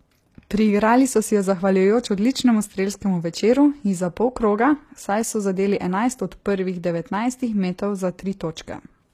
Priigrali so si jo zahvaljujoč odličnemu strelskemu večeru izza polkroga, saj so zadeli enajst od prvih devetnajstih metov za tri točke.